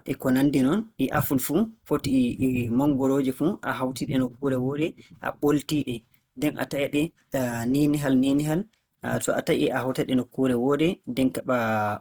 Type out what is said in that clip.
e ko nanndi non, e apul fuu, foti e manngorooje fuu a hawti-ɗe nokkuure woore a ɓoltii-ɗe nden a taƴa-ɗe niinihal-niinihal, to a taƴi a hawta-ɗe nokkuure woore nden a heɓa